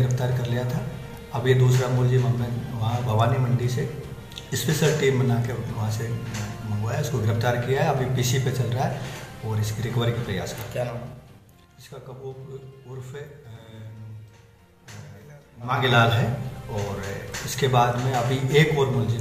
गिरफ्तार कर लिया था अब ये दूसरा मुलजिम हमने वहाँ भवानी मंडी से स्पेशल टीम बना के वहाँ से मंगवाया उसको गिरफ्तार किया है अभी पीसी पे चल रहा है और इसकी रिकवरी का प्रयास कर क्या नाम इसका कपूर उर्फ मागेलाल है और इसके बाद में अभी एक और मुलजिम